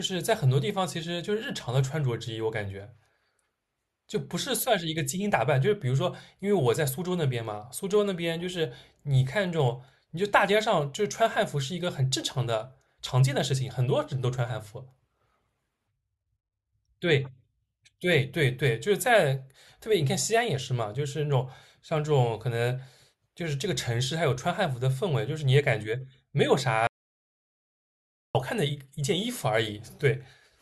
是在很多地方，其实就是日常的穿着之一，我感觉。就不是算是一个精心打扮，就是比如说，因为我在苏州那边嘛，苏州那边就是你看这种，你就大街上就是穿汉服是一个很正常的、常见的事情，很多人都穿汉服。对，对对对，就是在特别你看西安也是嘛，就是那种像这种可能就是这个城市它有穿汉服的氛围，就是你也感觉没有啥，看的一一件衣服而已。对，